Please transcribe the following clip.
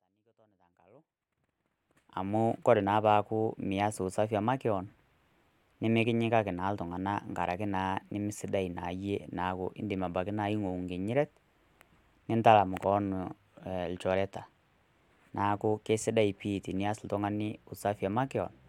nikiton tee enkalo amu kore naa pee mias usafi e makeon, nimikinyikaki naa iltung'ana enkaraki nimisidai naaa iyie ebaiki naa naaku naa ing'uou enkinyinyiret nitalam keon ilchoreta , neaku eisidai pii tenias oltung'ani usafi emakeon